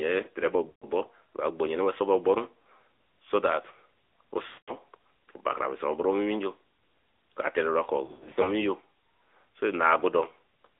nye faka toroba agboro-ebo wensoboru so that osuũn reka wensaboru owinwin njo atch kate owinwin njo so nah bodo